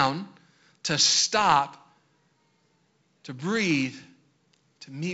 to stop, to breathe, to meet